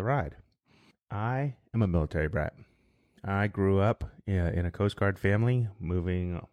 ride. I am a military brat. I grew up uh, in a Coast Guard family, moving